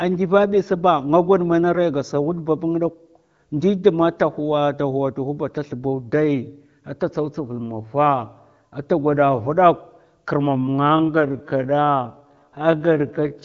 ndiva bi sba nga gwad mana rai wud bab nga dok ndi di man ta huwa huwa ba ata slbaw dai ata tsaw tsavul mafa ata gwada vdok kirmam nga gad kda, a ghad ka